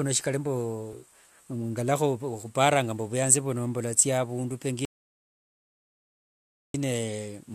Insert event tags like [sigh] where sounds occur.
vuno shikali mbu ngaluakhuparanga [hesitation] mbu vuyanzi vuno mbu walathia avundu pengine